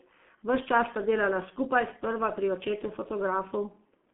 Ves čas sta delala skupaj, sprva pri očetu fotografu.